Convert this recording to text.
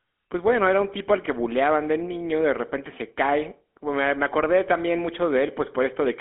Pues bueno, era un tipo al que buleaban del niño, de repente se cae. Me acordé también mucho de él, pues por esto de